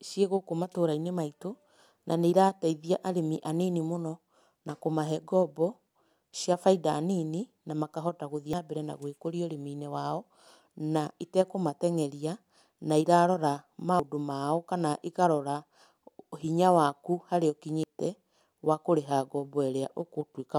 cĩe gũkũ matũura-ĩnĩ maĩtu na nĩ ĩrateithia arĩmi anĩnĩ mũno na kũmahe ngombo cĩa baida nĩnĩ na makahota gũthĩi na mbere gũikũria urĩmi-ĩnĩ wao, na ĩtakumateng'eria na ĩrarora maũndũ mao kana ĩkarora hinya wakũ harĩa ukĩnyĩte wa kũrĩha ngombo ĩrĩa ũgutũika